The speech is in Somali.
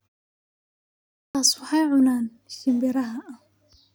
Kambas waxay cunan shimbiraha